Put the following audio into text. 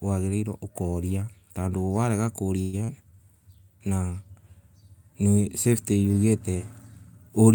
wagirirwe okoria tando warega koria na safety yugate uria